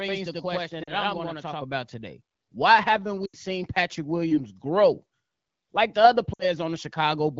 brings the question I'm going to talk about today. Why haven't we seen Patrick Williams grow like the other players on the Chicago